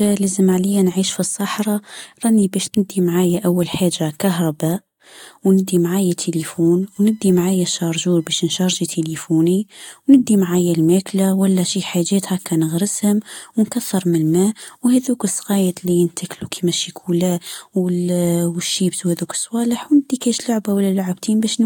جي لازم عليا اعيش في الصحراء. راني بش ندي معايا اول حاجه كهرباء وندي معايا تليفون ،ندي معي شارجور بشنشرجر تلفوني وندي معي الماكله ولا شي حاجه نغرسها ونكثر من ماء وهذوك الصوالح متل الشكولا والشيبس وهذوك الصوالح